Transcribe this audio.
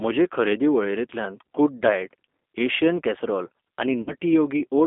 म्हजे खरेदी वळेरेंतल्यान गुड डायेट, एशियन कॅसरोल आनी नट्टी योगी